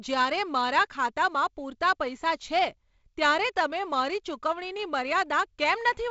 જ્યારે મારા ખાતામાં પૂરતા પૈસા છે ત્યારે તમે મારી ચૂકવણીની મર્યાદા કેમ નથી